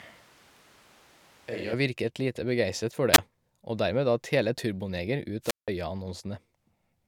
Øya virket lite begeistret for det - og dermed datt hele Turboneger ut Øya-annonsene.